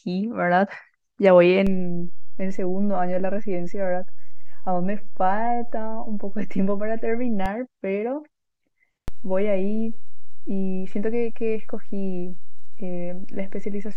¿verdad? Ya voy en el segundo año de la residencia, ¿verdad? Aún me falta un poco de tiempo para terminar, pero voy ahí y siento que, que escogí eh, la especialización